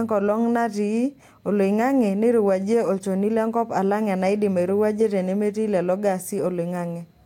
enkolong natii oloingange neirowuajie olchoni lenkop alang enaidim airowuaje temetii lelo gaasi oloingange.